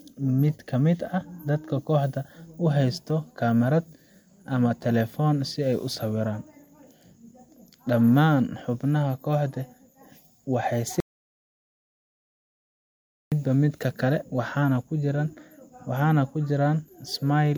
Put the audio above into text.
mid ka mid ah dadka kooxda uu haysto kamarad ama telefoon si uu u sawiro. Dhammaan xubnaha kooxda waxay si midba midka kale, waxaana ku jiraan smile